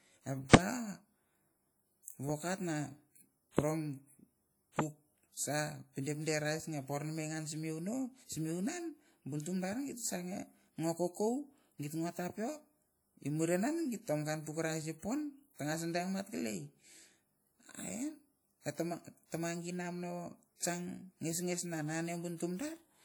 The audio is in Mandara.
E papa wok hat na poro puk sa pinde rice nge por nemei ngan simi vono, simi vunan bu nutu madar git sa nge nge kokou, gi ngo tapiok i murin an git tam kan puk rice i popon ta ngas deng mat kelei. A ian e tama gi ne am no tsang nges nges nges na nane bu nutu madar,